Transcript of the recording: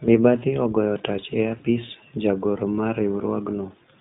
mibadhi ogoyo tach e apis jagoro mar riwruogno